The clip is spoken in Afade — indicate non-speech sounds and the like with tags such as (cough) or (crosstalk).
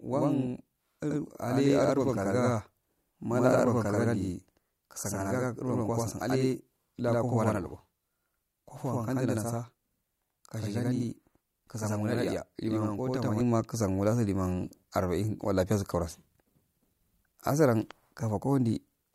(hesitation) alai aarbal kalga malaarban kajandi kusau angal (unintelligible) kawan san alai la kofowa dalgo kofowakandulansa kashigand kasangumona diya liman ko tamenin ma kusan naso liman arbarin walla piyasku piyaska kaurali hausarau kafa kaundi